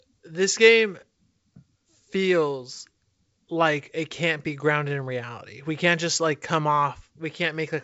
This game feels like it can't be grounded in reality. We can't just like come off. We can't make like